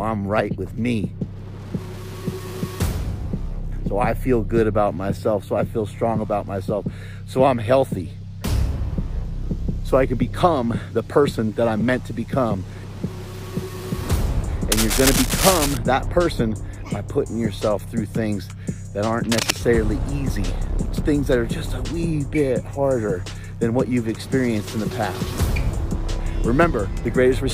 I'm right with me. So I feel good about myself, so I feel strong about myself, so I'm healthy, so I can become the person that I'm meant to become and you're gonna become that person by putting yourself through things that aren't necessarily easy. It's things that are just a wee bit harder than what you've experienced in the past. Remember, the greatest